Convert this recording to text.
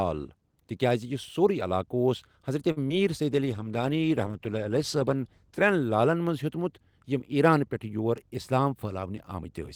لال تہِ کیازِ یہ سۄری علاقہٕ اوس حضرت میٖر سید علی ہمدانیؒ صٲبن ترٚؠن لالن منٛز ہؠوتمُت یِم ایٖران پؠٹھ یور اِسلام پھٔہلاونہِ آمٕتۍ